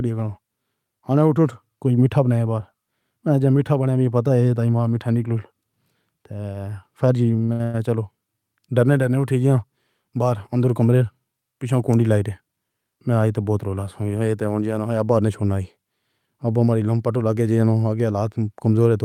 کا۔ ہنی اُٹ کوئی مِٹھا بنائے باہر میں مِٹھا بنے میں۔ پتا ہے تمہار مِٹھائی نکلے گی۔ پھر جی میں چلو ڈرنے ڈرنے اُٹھے یا باہر اندر کمرے پیچھے کنڈی لائٹ ہے۔ میں آئی تو بہت رونا کی تو ہوئی بار نے چھوڑنا ہی اب ہماری لمبا ٹولا کے جانے۔ آگے حالت کمزور ہے